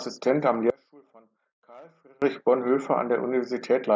Assistent am Lehrstuhl von Karl Friedrich Bonhoeffer an der Universität